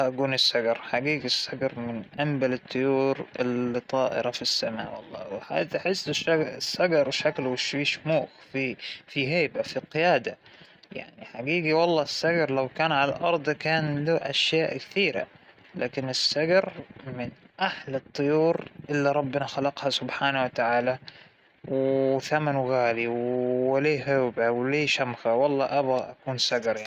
أكون عقاب، تا نظرته للفريسة لحالها قصة قصة، نظرته بعمق أنقضاضه عليها يم يمسكها منشان ياكلها، هاى العقاب سبحان اللى خلقه، قصة لحاله فى عالم الطيور، حتى وقفته تحسه ملك واقف هكذا مو اى شى